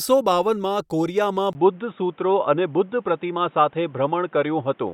બાવનમાં કોરિયામાં બુદ્ધ સૂત્રો અને બુદ્ધ પ્રતિમા સાથે ભ્રમણ કર્યું હતું.